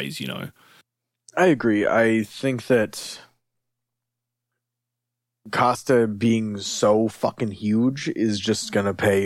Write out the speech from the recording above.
You know, I agree. I think that Costa being so fucking huge is just gonna pay